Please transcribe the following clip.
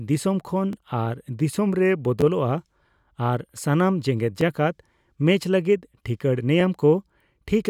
ᱫᱤᱥᱚᱢ ᱠᱷᱚᱱ ᱟᱨ ᱫᱤᱥᱚᱢ ᱨᱮ ᱵᱚᱫᱚᱞᱚᱜᱼᱟ ᱟᱨ ᱥᱟᱱᱟᱢ ᱡᱮᱜᱮᱫ ᱡᱟᱠᱟᱫ ᱢᱮᱪ ᱞᱟᱹᱜᱤᱫ ᱴᱷᱤᱠᱟᱹᱲ ᱱᱮᱭᱟᱢ ᱠᱚ ᱴᱷᱤᱠ